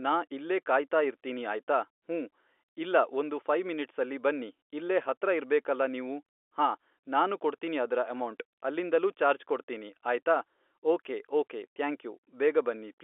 ನಾ ಇಲ್ಲೇ ಕಾಯ್ತಾಯಿರ್ತೀನಿ ಆಯ್ತಾ, ಹ್ಞೂಂ, ಇಲ್ಲ ಒಂದು ಫೈವ್ ಮಿನಿಟ್ಸಲ್ಲಿ ಬನ್ನಿ ಇಲ್ಲೇ ಹತ್ರ ಇರ್ಬೇಕಲ್ಲ ನೀವು, ಹಾನ್, ನಾನು ಕೊಡ್ತೀನಿ ಅದರ ಅಮೌಂಟ್ ಅಲ್ಲಿಂದಲೂ ಚಾರ್ಜ್ ಕೊಡ್ತೀನಿ ಆಯ್ತಾ ಓಕೆ ಓಕೆ ತ್ಯಾಂಕ್ಯೂ ಬೇಗ ಬನ್ನಿ